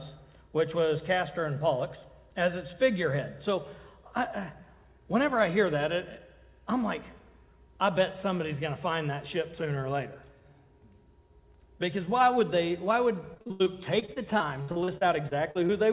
which was Castor and Pollux, as its figurehead. So I, I, whenever I hear that, it, I'm like, I bet somebody's going to find that ship sooner or later. Because why would they, why would Luke take the time to list out exactly who they